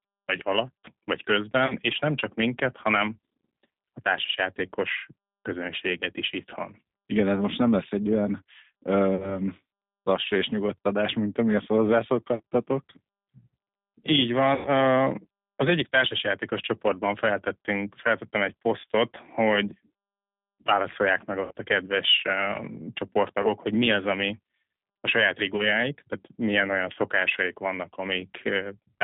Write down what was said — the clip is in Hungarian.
vagy alatt, vagy közben, és nem csak minket, hanem a társasjátékos közönséget is itthon. Igen, ez most nem lesz egy olyan ö, lassú és nyugodt adás, mint amihez hozzászokhattatok. Így van. Ö, az egyik társasjátékos csoportban feltettünk, feltettem egy posztot, hogy válaszolják meg ott a kedves ö, csoporttagok, hogy mi az, ami a saját rigójáik, tehát milyen olyan szokásaik vannak, amik